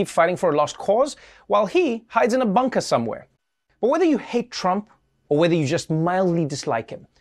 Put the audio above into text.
fighting for a lost cause while he hides in a bunker somewhere. But whether you hate Trump or whether you just mildly dislike him,